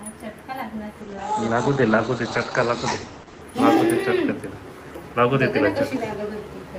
लागू दे लागू दे चटका लागू दे लागू दे चटका तिला लागू दे तिला चटका